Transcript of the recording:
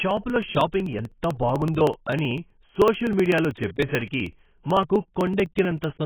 షాపులో షాపింగ్ ఎంత బాగుందో అని సోషల్ మీడియాలో చెప్పేసరికి మాకు కొండెక్కినంత